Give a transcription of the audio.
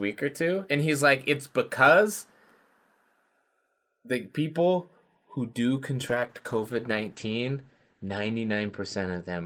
week or two. And he's like, it's because the people who do contract COVID 19, 99% of them